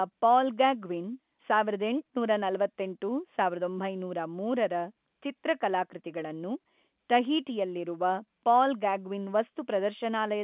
Pal Gauguin ಸಾವಿರದ ಎಂಟುನೂರ ನಲವತ್ತೆಂಟು. ಸಾವಿರದ ಒಂಬೈನೂರ ಮೂರ ರ ಚಿತ್ರಕಾಲಕೃತಿಗಳನ್ನು ಟಹೀಟಿಯಲ್ಲಿರುವ ಪಾಲ್ ಗಾಗ್ವಿನ್ ವಸ್ತು